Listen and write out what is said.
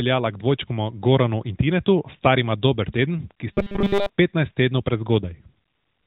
popeljala k dvojčkoma Goranu in Tinetu, starima dober teden, ki sta se rodila petnajst tednov prezgodaj.